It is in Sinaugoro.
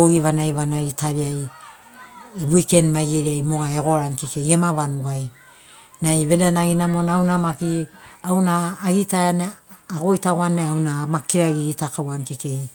bogi vanagi vanagi tari ai wiken maigeriai moga egorani kekei gema vanugai nai vedanagi namona auna maki auna agitaiani agoitagoani nai auna ama kirari gitakauani kekei